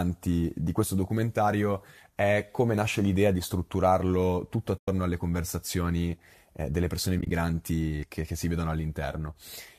di questo documentario è come nasce l'idea di strutturarlo tutto attorno alle conversazioni eh, delle persone migranti che, che si vedono all'interno.